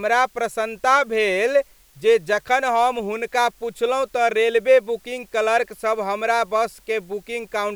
हमरा प्रसन्नता भेल जे जखन हम हुनका पुछलहुँ तँ रेलवे बुकिङ्ग क्लर्कसभ हमरा बसके बुकिङ्ग